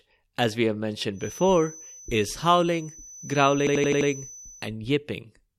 as we have mentioned before, is howling, growling, and yipping.